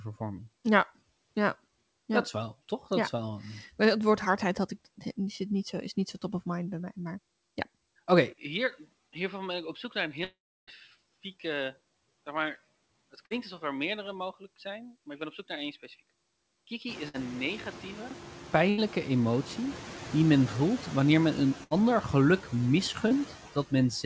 vervorming? Ja, ja. Dat is wel, toch? Dat is wel eh, Het woord hardheid had ik, zit niet zo, is niet zo top of mind bij mij, maar ja. Oké, hier, hiervan ben ik op zoek naar een heel specifieke, zeg maar, het klinkt alsof er meerdere mogelijk zijn, maar ik ben op zoek naar één specifieke. Kiki is een negatieve, pijnlijke emotie die men voelt wanneer men een ander geluk misgunt dat men